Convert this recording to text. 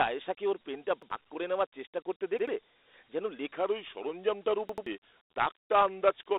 আয়েশাকে ওর পেনটা ভাগ করে নেওয়ার চেষ্টা করতে দেখলে? যেন লেখার ওই সরঞ্জামটার ওপরে 'দাগটা আন্দাজ